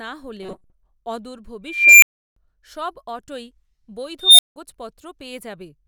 না হলেও, অদূর সব অটোই, বৈধ কাগজপত্র, পেয়ে যাবে